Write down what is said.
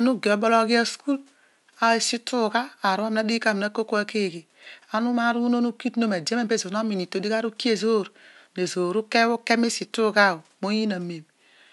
ugei obol oghi asukul esi ituugh aar bho adighi kami ara kol kua bho keghe ana umaar unon uki tonum no oki ezoor ne ezoor ukar uki me tuugha bho moyiin amem